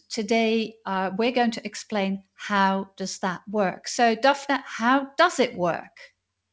today uh, we're going to explain how does that work. So Daphne, how does it work?